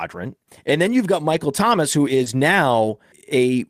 quadrant, and then you've got Michael Thomas who is now a